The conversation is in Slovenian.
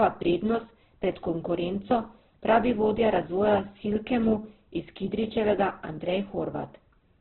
prednost pred konkurenco, pravi vodja razvoja v Silkemu iz Kidričevega Andrej Horvat.